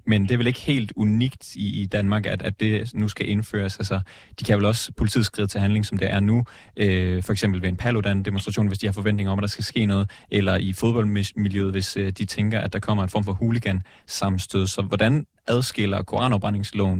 men det er vel ikke helt unikt i, i Danmark, at, at det nu skal indføres. Altså, de kan vel også politiet skride til handling, som det er nu, øh, for eksempel ved en Paludan-demonstration, hvis de har forventninger om, at der skal ske noget, eller i fodboldmiljøet, hvis øh, de tænker, at der kommer en form for hooligan-samstød. Så hvordan adskiller koranopbrændingslovens